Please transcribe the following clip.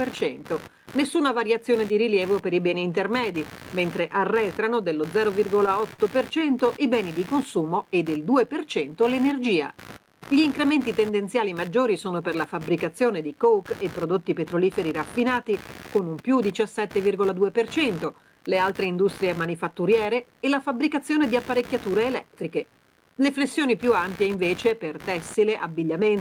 nessuna variazione di rilievo per i beni intermedi, mentre arretrano dello 0,8% i beni di consumo e del 2% l'energia. Gli incrementi tendenziali maggiori sono per la fabbricazione di coke e prodotti petroliferi raffinati con un più 17,2%, le altre industrie manifatturiere e la fabbricazione di apparecchiature elettriche. Le flessioni più ampie invece per tessile, abbigliamento,